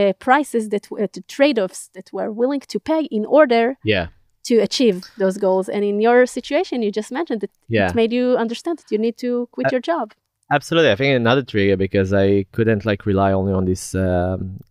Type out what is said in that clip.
prices that uh, the trade-offs that we're willing to pay in order yeah. to achieve those goals and in your situation you just mentioned that yeah. it made you understand that you need to quit uh, your job absolutely i think another trigger because i couldn't like rely only on this um,